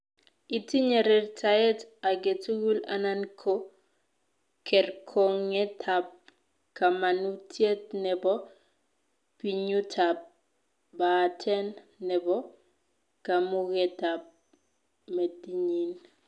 Itinye reertaet agetugul anan ko kerkoong'etap kamanutiet ne po piiyuutap baaten ne po kaamuuketap metinyin